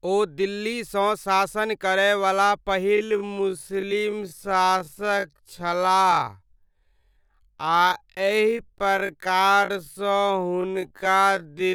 ओ दिल्लीसँ शासन करयवला पहिल मुस्लिम शासक छलाह आ एहि प्रकारसँ हुनका